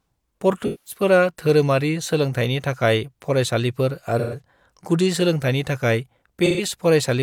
पर्तुगिसफोरा धोरोमारि सोलोंथाइनि थाखाय फरायसालिफोर आरो गुदि सोलोंथाइनि थाखाय पेरिश फरायसालिफोर